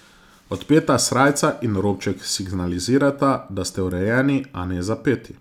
Odpeta srajca in robček signalizirata, da ste urejeni, a ne zapeti.